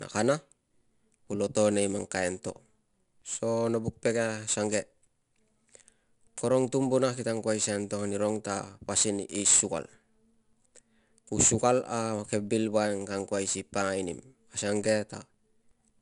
na kana kulo to nei mang kain to, so no buk pege asange, karong tumbuna kita angkuai si antok anirong ta pasin i sukal. Ku sukal a ke bil voiang ka angkuai si ka pakangai nim asange ta